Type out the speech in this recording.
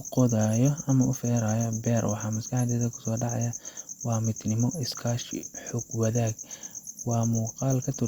qodayo ama u feeraya beer, waxa maskaxdayda ku soo dhaca waa midnimo, iskaashi iyo xoog-wadaag. Waa muuqaal ka